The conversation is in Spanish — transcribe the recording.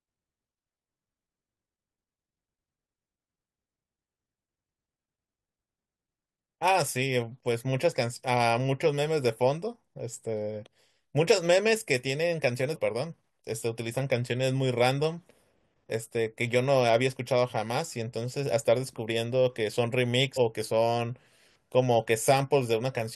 Ah, sí, em, pues muchas can... ah, muchos memes de fondo, este, muchos memes que tienen canciones perdón, este, utilizan canciones muy random, este, que yo no había escuchado jamás y entonces a estar descubriendo que son remixes o que son como que samples de una canción,